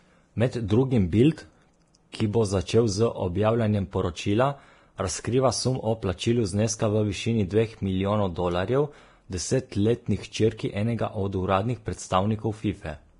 Med drugim Bild, ki bo začel z objavljanjem poročila, razkriva sum o plačilu zneska v višini dveh milijonov dolarjev desetletni hčerki enega od uradnih predstavnikov Fife.